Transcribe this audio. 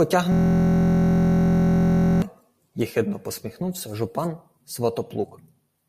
потягнете — єхидно посміхнувся жупан Сватоплук.